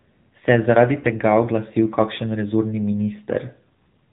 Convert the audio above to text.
Se je zaradi tega oglasil kakšen resorni minister?